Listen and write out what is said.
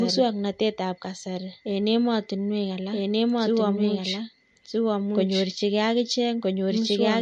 muswaknatet ab kasari eng ematinwek alak chekikomuch konyorchikei